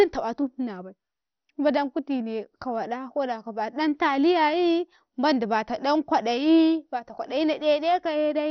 na takatu hinabai dan kutine ka waɗ a koda ka b ata ɗ an taliyayi mandi bata dan kwaɗ ii bata kwaɗ ayina ɗ enekaye dan